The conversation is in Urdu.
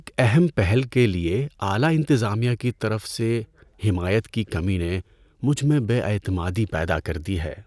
اہم پہل کے لیے اعلی انتظامیہ کی طرف سے حمایت کی کمی نے مجھ میں بے اعتمادی پیدا کر دی ہے۔